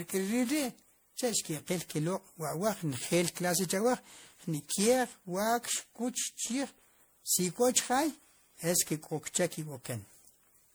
ri lil ri' cha xqeqil ki looq' wu awaj nejel klas kinchawa' ri keej, wakx kuch chiij si ik'o chjaay eske k'o kcheq ik'oken